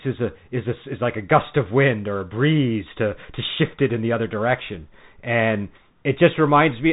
is a is a, is like a gust of wind or a breeze to to shift it in the other direction and it just reminds me